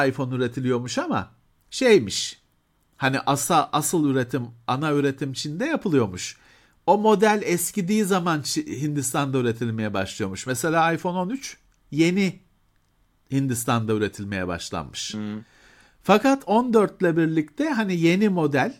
iPhone üretiliyormuş ama şeymiş. Hani asa, asıl üretim, ana üretim Çin'de yapılıyormuş. O model eskidiği zaman Hindistan'da üretilmeye başlıyormuş. Mesela iPhone 13 yeni Hindistan'da üretilmeye başlanmış. Hmm. Fakat 14 ile birlikte hani yeni model